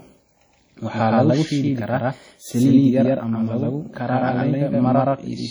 Waxaa lagu shiili karaa saliid yar ama lagu kari karaa maraq